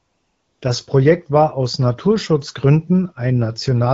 Das Projekt war aus naturschutzgründen ein nationales